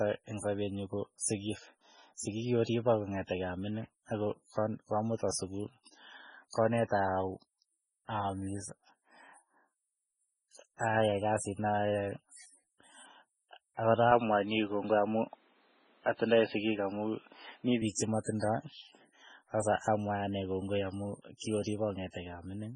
eng' sapeet nyu ko sikiik, sikii ko kikoripo kong'ete a mining, ako ko- komuta sukul, koneta a'amis, ayai kasiit nayae, a kora amwachini kongoi amu atindoi amu mi piik chi matindoi. sasa amwae anee kongoi amu kikoripo ko ng'eteketei a mining